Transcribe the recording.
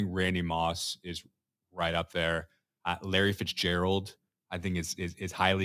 Randy Moss is right up there. Uh, Larry Fitzgerald, I think, is is, is highly